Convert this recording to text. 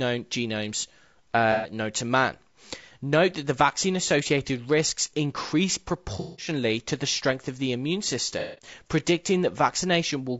known genomes uh, known to man. Note that the vaccine associated risks increase proportionally to the strength of the immune system, predicting that vaccination will